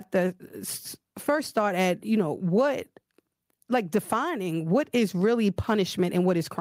to first start at, you know, what like defining what is really punishment and what is